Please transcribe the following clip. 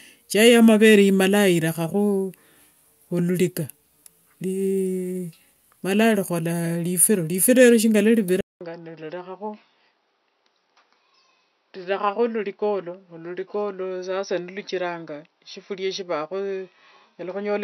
ichai ya mavere imalanga irekhakho olulika. limalanga lifiro. Lifiro elio la liviranga, nililekhakho, lilekhakho lulika olio. Olulika olo sasa niluchiranga shifuria shivakho, onyala khunyola